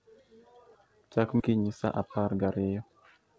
chak okinyi sa apar gariyo